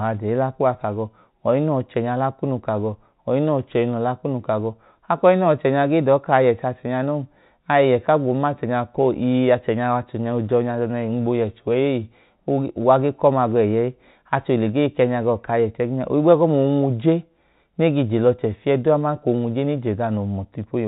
hajẹ, e lẹ ẹkuwa ka gawọ. Ọyinẹ uwọ ọchẹnya lẹ akunu ka gawọ, ọyinẹ uwọ ọchẹnyilọ lẹ akunu ka gawọ. Ẹku ọyinẹ uwọ ọchẹnya gee dọọ ka, a yẹ che achẹnya noo. A yẹ ku a gboo yẹ che achẹnya ka achẹnya jẹ ọnya nẹẹnẹhi ku a gboo yẹche uwa eyeeyen. Uwa gee ka ọma gawọ ẹyẹẹyi. Achẹ ohile gee ka ẹẹnya gawọ. Ohigbu ẹgọma, oonwuje ne ge je lẹ ọchẹ fiyẹ duu a, aman ka oonwuje ne je gam noo hum ọtu fiyẹ